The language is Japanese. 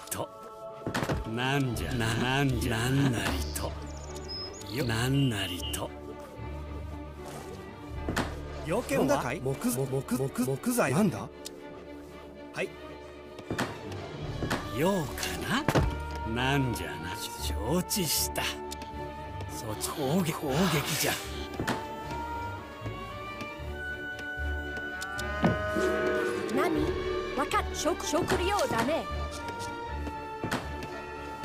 となんじゃなんじゃなんなりとよなんなりと要件は木木木木材なんだはいようかななんじゃな承知したそっち攻撃攻撃じゃ何わかっ食食料だね